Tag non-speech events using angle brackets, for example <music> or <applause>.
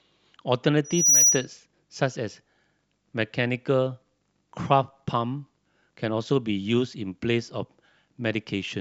alternative methods such as mechanical <unintelligible> pump can also be used in place of medication